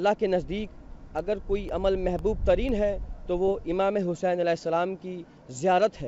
اللہ کے نزدیک اگر کوئی عمل محبوب ترین ہے تو وہ امام حسین علیہ السلام کی زیارت ہے